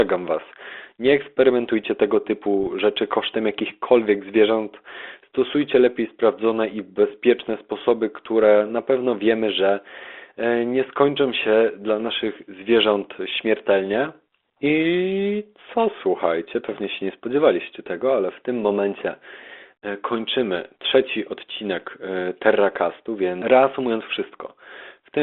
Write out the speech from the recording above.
Was. Nie eksperymentujcie tego typu rzeczy kosztem jakichkolwiek zwierząt. Stosujcie lepiej sprawdzone i bezpieczne sposoby, które na pewno pewno wiemy, że e, nie skończą się dla naszych zwierząt śmiertelnie. I co słuchajcie, pewnie się nie spodziewaliście tego, ale w tym momencie E, kończymy trzeci odcinek e, Terracastu, więc reasumując wszystko. W tym